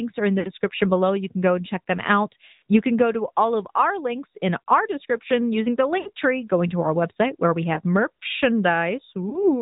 links are in the description below. You can go and check them out. You can go to all of our links in our description using the link tree, going to our website where we have merchandise, ooh,